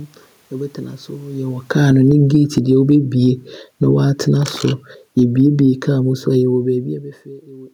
deɛ wobɛtena so, yɛwɔ car no gate nea wobɛbue na waatena ase. Yɛbue bue car mu nso a yɛwɔ baabi a bɛfrɛ no, yɛwɔ